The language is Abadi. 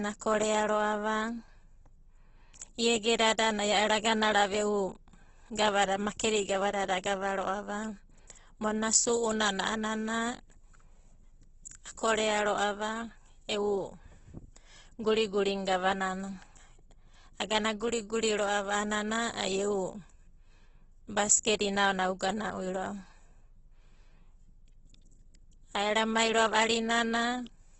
akoreava iegedada a'anai a'ero agana ro'a e'u gavada makedida gavadada agava ro'ava. Monina su'una akorea ro'ava e'u gurigurina gavanana. Agana aguriguri ro'ava a'ana ai e'u baskedina aonanai augana ui ro'ava. A ero amai ro'ava arinana.